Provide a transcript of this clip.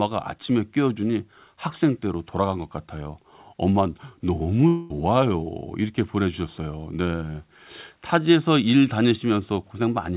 엄마가 아침에 깨워주니 학생 때로 돌아간 것 같아요. 엄마 너무 좋아요. 이렇게 보내주셨어요. 네. 타지에서 일 다니시면서 고생 많이